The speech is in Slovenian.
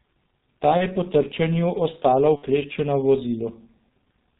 Ta je po trčenju ostala ukleščena v vozilu.